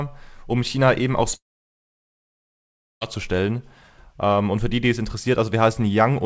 um China eben aus darzustellen. Ähm, und für die, die es interessiert, also wir heißen Yang